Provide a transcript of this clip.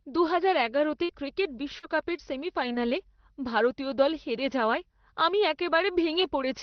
দুহাজার এগারো তে ক্রিকেট বিশ্বকাপের সেমিফাইনালে ভারতীয় দল হেরে যাওয়ায় আমি একেবারে ভেঙে পড়েছিলাম।